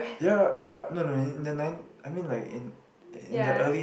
ya no no in the nine I mean like in in the early